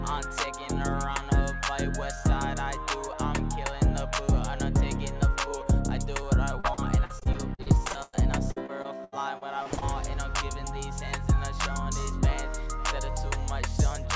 and I'm giving these hands and I'm showing these bands. Instead of too much, so I'm